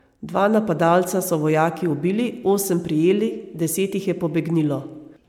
Dva napadalca so vojaki ubili, osem prijeli, deset jih je pobegnilo.